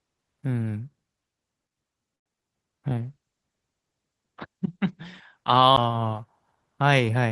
うん。はい。ああ。はいはい